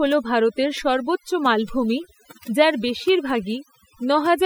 হল ভারতের সর্বোচ্চ মালভূমি, যার বেশিরভাগই নয় হাজার,